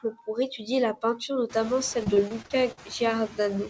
pour étudier la peinture notamment celle de Luca Giordano.